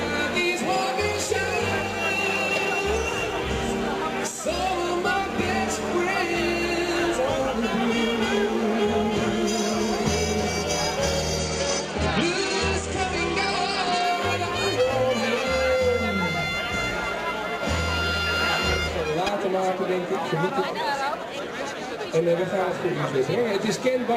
maken, denk ik. het. En eh, we gaan het goed dus Hè? Het is Ken By